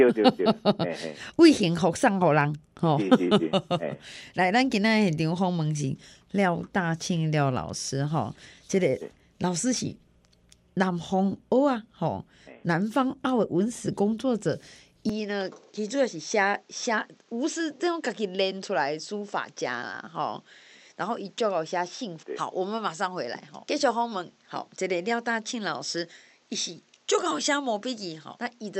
对对对。嘿嘿。为幸福生互人。好，来，咱今仔场芳问是廖大庆廖老师，哈，这个老师是南方欧啊，哈，南方欧的文史工作者，伊呢，实主要是写写，无是这种家己练出来书法家啦，吼。然后伊就有写幸福，好，我们马上回来，吼，继续访问。好，这个廖大庆老师伊是就搞虾毛笔记吼，那伊的